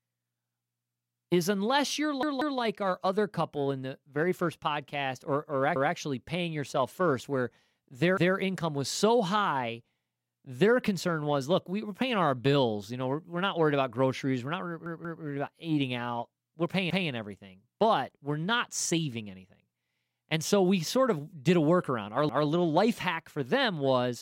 is unless you're like our other couple in the very first podcast or, or actually paying yourself first, where their income was so high, their concern was look, we, are paying our bills. You know, we're, we're not worried about groceries. We're not worried about eating out. We're paying everything, but we're not saving anything. And so we sort of did a workaround. Our little life hack for them was